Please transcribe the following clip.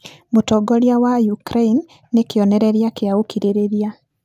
Mũtongoria wa Ukraine nĩ kĩonereria kĩa ũkirĩrĩria.